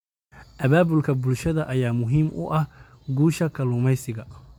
Abaabulka bulshada ayaa muhiim u ah guusha kalluumeysiga.